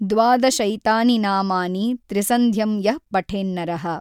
ದ್ವಾದಶೈತಾನಿ ನಾಮಾನಿ ತ್ರಿಸಂಧ್ಯಂ ಯಃ ಪಠೇನ್ನರಃ।